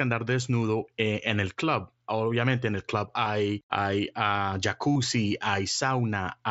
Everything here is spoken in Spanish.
andar desnudo eh, en el club. Obviamente en el club hay, hay ah, jacuzzi, hay sauna,